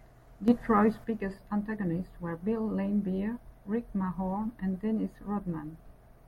Detroit's biggest antagonists were Bill Laimbeer, Rick Mahorn and Dennis Rodman.